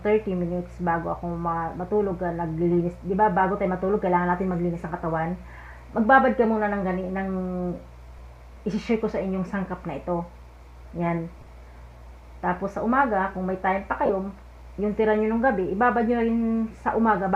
30 minutes bago ako matulog, ah, naglilinis. 'Di ba? Bago tayo matulog, kailangan natin maglinis ang katawan magbabad ka muna ng gani ng i-share ko sa inyong sangkap na ito. Yan. Tapos sa umaga, kung may time pa kayo, yung tira nyo nung gabi, ibabad nyo rin sa umaga